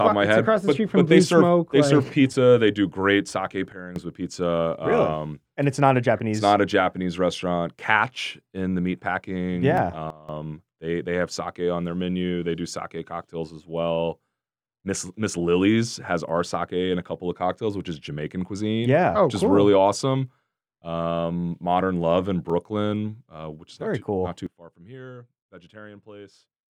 top of my head. across the street but, from but Blue they serve, Smoke. They like... serve pizza. They do great sake pairings with pizza. Really? Um, and it's not a Japanese. It's not a Japanese restaurant. Catch in the meat packing. Yeah. Um, they they have sake on their menu. They do sake cocktails as well. Miss Miss Lily's has our sake in a couple of cocktails, which is Jamaican cuisine. Yeah, oh, which cool. is really awesome. Um, Modern Love in Brooklyn, uh, which is very not too, cool, not too far from here vegetarian place.